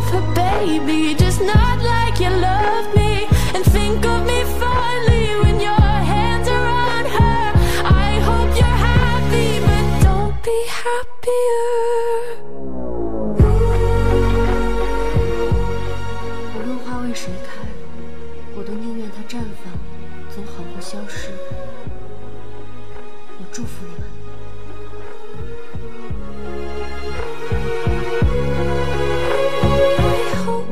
无论花为谁开，我都宁愿它绽放，总好过消失。我祝福你们。